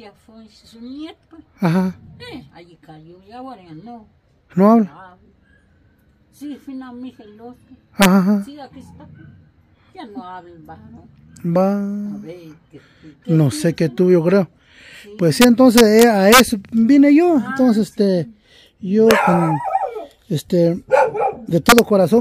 fue su nieto. Ajá. Eh, allí cayó y ahora no. No habla. Ah, sí, finalmente el otro. Ajá. Sí, aquí está. Ya no habla Bajo Va. No sé qué tuvo, yo creo. Pues sí, entonces eh, a eso vine yo. Entonces, este, yo con, este, de todo corazón,